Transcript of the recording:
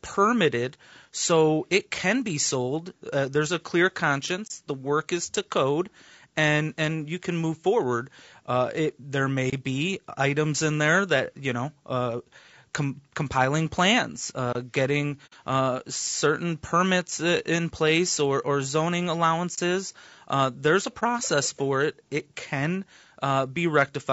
permitted so it can be sold. Uh, there's a clear conscience. The work is to code, and and you can move forward. Uh, it, there may be items in there that you know uh, com- compiling plans, uh, getting uh, certain permits in place or, or zoning allowances. Uh, there's a process for it. It can uh, be rectified